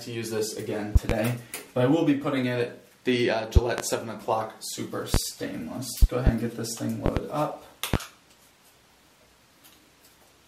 to use this again today. But I will be putting it the uh, Gillette 7 o'clock Super Stainless. Go ahead and get this thing loaded up.